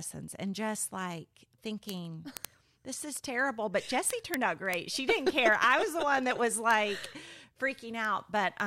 lessons, and just like thinking. This is terrible, but Jesse turned out great. She didn't care. I was the one that was like freaking out, but